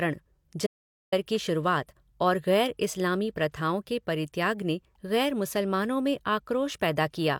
कर की शुरूआत और गैर इस्लामी प्रथाओं के परित्याग ने गैर मुसलमानों में आक्रोश पैदा किया।